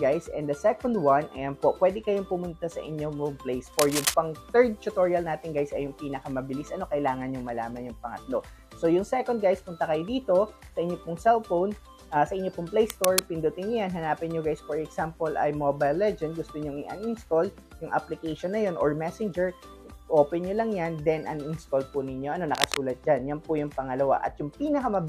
guys. And the second one, ayan po, pwede kayong pumunta sa inyong Move Play for Yung pang third tutorial natin, guys, ay yung pinakamabilis. Ano kailangan yung malaman yung pangatlo? So, yung second, guys, punta kayo dito sa inyong pong cellphone, uh, sa inyong pong Play Store, pindutin niyo yan. Hanapin niyo guys, for example, ay Mobile Legend, gusto niyo i-uninstall yung application na yun or Messenger, open nyo lang yan, then uninstall po ninyo. Ano, nakasulat dyan. Yan po yung pangalawa. At yung pinakamabilis